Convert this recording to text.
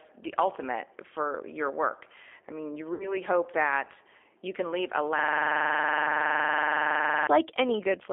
the ultimate for your work. I mean, you really hope that you can leave a lasting like any good